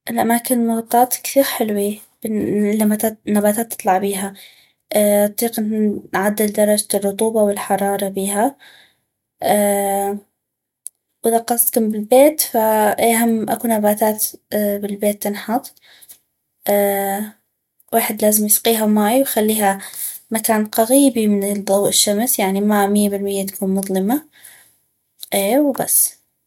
الاماكن المغطات كثيغ حلوي النباتات تطلع بيها نطيق نعدل درجة الرطوبة والحرارة بيها واذا قصدكم بالبيت ف اي هم اكو نباتات بالبيت هم تنحط ويحد لازم يسقيها ماي ويخليها بمكان قغيبي من الضوء الشمس يعني ما مي بالمي تكون مظلمة اي وبس